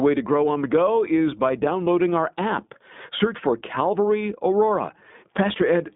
way to grow on the go is by downloading our app. Search for Calvary Aurora. Pastor Ed,